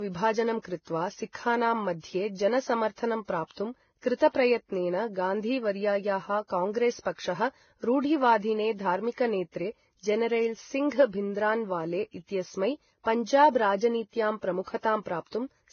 विभाजनं कृत्वा सिक्खानां मध्ये जनसमर्थनं प्राप्तुं कृतप्रयत्नेन गान्धी वर्यायाः काङ्ग्रेस् पक्षः, रूढिवादिने धार्मिकनेत्रे जनरैल् सिङ्घ् भिन्द्रन्वाले इत्यस्मै पञ्जाब् राजनीत्यां प्रमुखतां प्राप्तुं